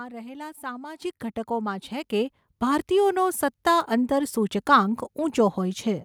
રહેલા સામાજિક ઘટકોમાં છે કે, ભારતીયોનો સત્તા અંતર સૂચકાંક ઊંચો હોય છે.